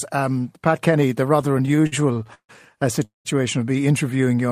Um, Pat Kenny, the rather unusual uh, situation of be interviewing you